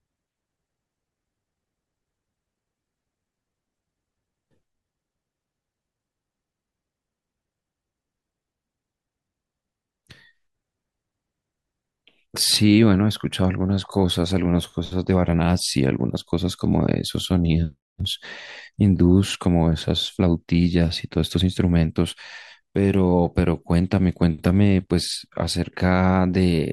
Sí, bueno, he escuchado algunas cosas, algunas cosas de Varanasi, algunas cosas como de esos sonidos hindús, como esas flautillas y todos estos instrumentos, pero, pero cuéntame, cuéntame pues acerca de,